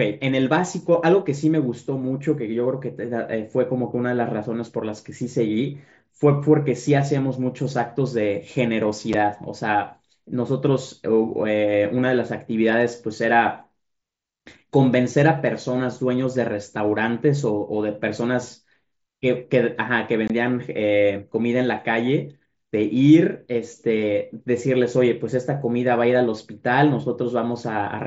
en el básico, algo que sí me gustó mucho, que yo creo que te- eh, fue como que una de las razones por las que sí seguí, fue porque sí hacíamos muchos actos de generosidad. O sea, nosotros, o- eh, una de las actividades pues era convencer a personas dueños de restaurantes o o de personas que, que, ajá, que vendían eh, comida en la calle, de ir, este, decirles, oye, pues esta comida va a ir al hospital, nosotros vamos a, a